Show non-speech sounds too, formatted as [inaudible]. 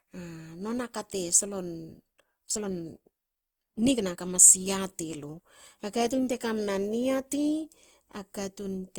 [hesitation] nona kate solon solon nigna ka mas yati lu. A katun te kamna niati a katun te